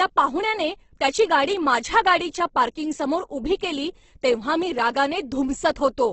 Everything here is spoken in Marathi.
त्या पाहुण्याने त्याची गाडी माझ्या गाडीच्या पार्किंगसमोर उभी केली तेव्हा मी रागाने धुमसत होतो.